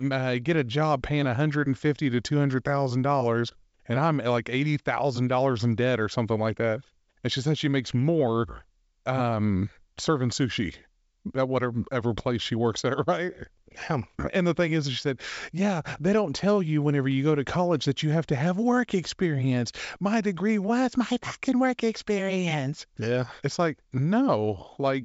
uh, get a job paying 150 to 200,000 dollars, and I'm like 80,000 dollars in debt or something like that." And she said she makes more um, serving sushi at whatever place she works at, right? And the thing is, she said, Yeah, they don't tell you whenever you go to college that you have to have work experience. My degree was my fucking work experience. Yeah. It's like, no, like